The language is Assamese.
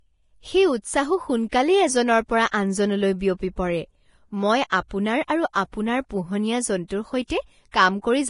সেই উৎসাহো সোনকালেই এজনৰ পৰা আনজনলৈ বিয়পি পৰে! মই আপোনাৰ আৰু আপোনাৰ পোহনীয়া জন্তুৰ সৈতে কাম কৰি